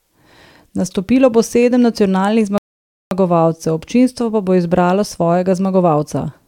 Nastopilo bo sedem nacionalnih zmagovalcev, občinstvo pa bo izbralo svojega zmagovalca.